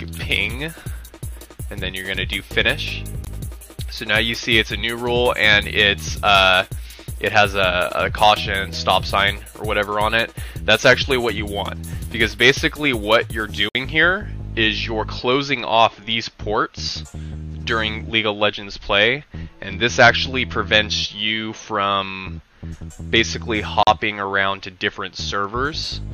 Ping. And then you're gonna do finish. So now you see it's a new rule and it's uh, it has a, a caution stop sign or whatever on it. That's actually what you want because basically what you're doing here is you're closing off these ports during League of Legends play and this actually prevents you from basically hopping around to different servers